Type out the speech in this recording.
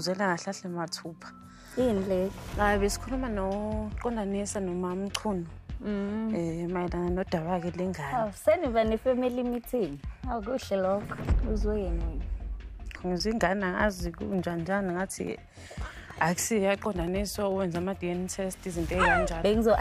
kahle kahle mathupha. Yini le? Hayi besikhuluma noqondanisa nomama Mchunu. Mm. Eh mayelana nodaba ke lengane. Aw seniba ne family meeting. Akuhle lokho. Uzoyena wena. Ngizingane angazi kunjanjani ngathi akusiyo yaqondaniswa wenza ama-dn test izinto ey'kanjalo